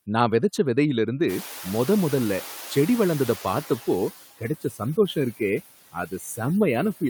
நா விதச்ச விதையில இருந்து மொதமொதல செடி வளந்தத பாத்தப்போ கிடைச்ச சந்தோஷம் இருக்கே அது செமயான ஃபீல்